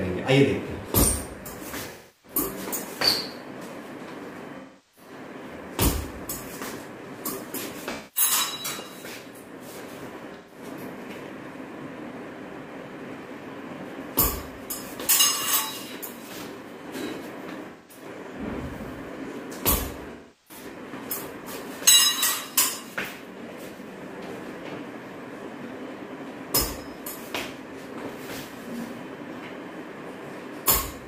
करेंगे आइए देखते हैं